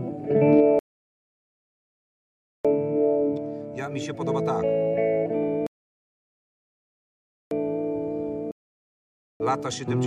mi się podoba tak. Lata